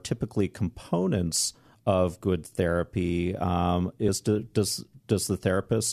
typically components of good therapy um, is to, does does the therapist